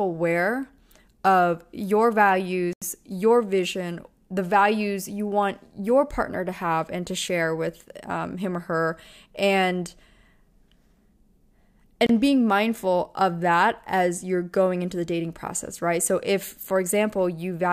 aware of your values, your vision, the values you want your partner to have and to share with um, him or her, and and being mindful of that as you're going into the dating process, right? So, if, for example, you